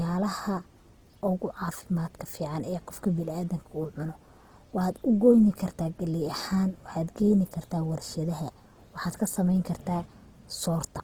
yalaha ogu caafimadka fican ee qofka bini adamka uu cuno, wad ogoyni karta galey ahan, waxad geyni kartaa warshadaha, waxad kasameeyni kartaa soorta,